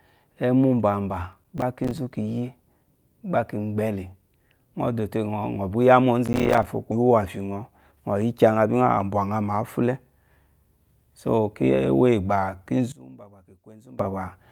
Ɛ́mwú mbambà gbá kínzú ki yí gbá ki mgbɛ́ le. Ŋɔ́ dò te ŋɔ̀ bí yá ma ónzú íiyâ fô, kwuwó wu úwàfyì ŋɔɔ̌ yí kyaŋa bí ŋá à mbwà ŋa mǎ fúlɛ́. So ɛ́wó íyì gbà, kínzú úmbà gbà ki kwu e nzu úmbà gbà